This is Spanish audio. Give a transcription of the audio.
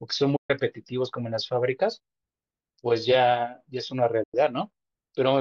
o que son muy repetitivos como en las fábricas, pues ya, ya es una realidad, ¿no? Pero me